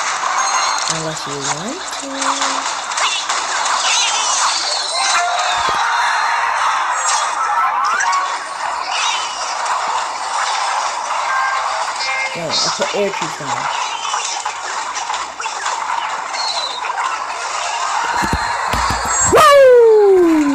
Unless you want to. I put air troops down.